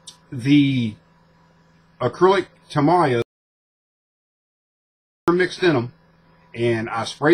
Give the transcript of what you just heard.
the acrylic Tamiyas mixed in them and I spray